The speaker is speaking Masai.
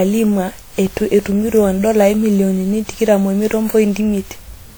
palima etu, itumito dola omilionini 25.5